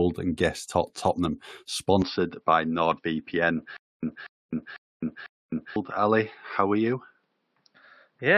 Gold and Guest Tottenham, sponsored by NordVPN. Gold. Ali, how are you? Yeah,